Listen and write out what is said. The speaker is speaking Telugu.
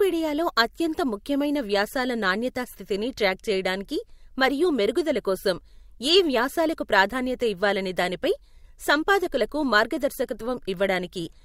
వికీపీడియాలో అత్యంత ముఖ్యమైన వ్యాసాల నాణ్యతా స్థితిని ట్రాక్ చేయడానికి మరియు మెరుగుదల కోసం, ఏ వ్యాసాలకు ప్రాధాన్యత ఇవ్వాలనే దానిపై సంపాదకులకు మార్గదర్శకత్వం ఇవ్వడానికి,